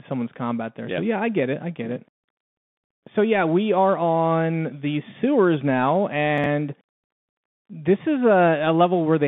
someone's combat there. Yeah. So yeah, I get it. I get it. So yeah, we are on the sewers now. And this is a, a level where they